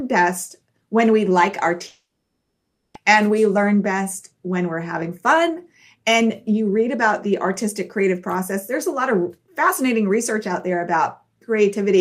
best when we like our and we learn best when we're having fun, and you read about the artistic creative process, there's a lot of fascinating research out there about creativity